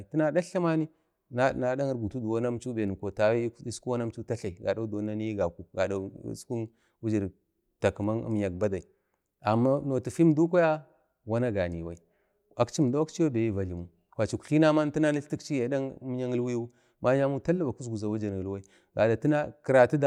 tana datlamani na dak rubutu duwon wana kotayu iskuk wanamchau tatlai gado duwon nani gaku gadak wurik ta kimak imyak badai amma notu fiwun du kwaya wana ganai bai akchin dau akchi fibai ni va jlumu uktlina man nutlteksi amyak ilwai wu ma'yamau tala va kuz-guzak wujirik kilwai tina kiratu